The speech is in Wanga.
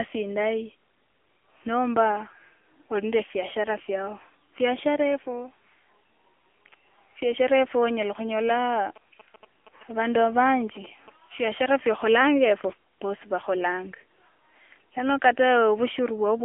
indayi nomba oli nde fiashara fyawo fiashara efo fiashara efo onyala khunyolaa abandu abanji fiashara fyokholanga efyio bosi bakholanga lano kata obushuru bwao